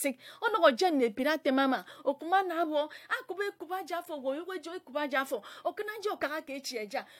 onok ojen na ekpin atem ama okuma na abor akuba ekubi abi afor wae oyuka ejore ekubi aji afor okina nji-ne okak a ke echi eja